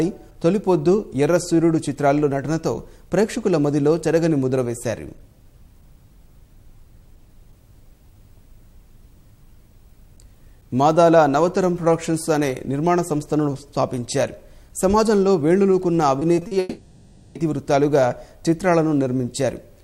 తొలిపొద్దు ఎర్ర సూర్యుడు చిత్రాల్లో నటనతో ప్రేక్షకుల మదిలో చెరగని ముద్ర వేశారు మాదాల నవతరం ప్రొడక్షన్స్ అనే నిర్మాణ సంస్థను స్థాపించారు సమాజంలో వేణులుకున్న అవినీతి ఇతివృత్తాలుగా చిత్రాలను నిర్మించారు